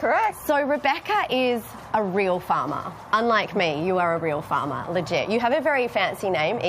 correct. So Rebecca is a real farmer. Unlike me, you are a real farmer, legit. You have a very fancy name,